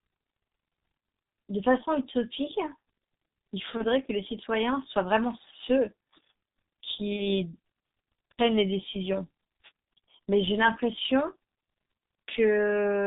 de façon utopique, il faudrait que les citoyens soient vraiment ceux qui prennent les décisions. Mais j'ai l'impression que